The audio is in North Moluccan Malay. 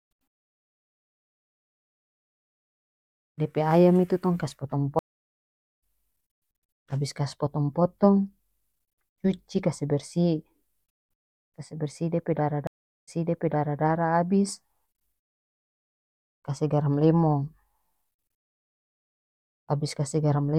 dia pe ayam itu tong kas potong abis kas potong potong cuci kase bersih kase bersih dia pe darah darah abis kase garam lemong abis kase garam